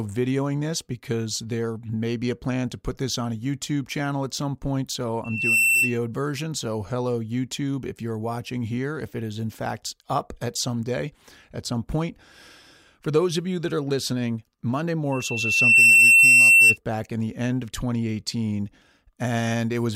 videoing this because there may be a plan to put this on a YouTube channel at some point. So I'm doing the videoed version. So, hello, YouTube, if you're watching here, if it is in fact up at some day, at some point. For those of you that are listening, Monday Morsels is something that we came up with back in the end of 2018, and it was